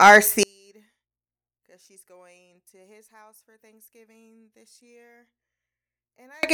our seed because she's going to his house for Thanksgiving this year. And I